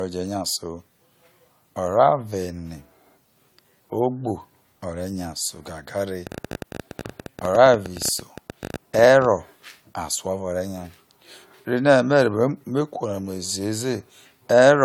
re je nya aso, oro avo ene ogbo o re nga aso gaga re oro avo iso, ero aso ovo ore nya rene me̱ rọ ureremu ro̱ eziheze, ero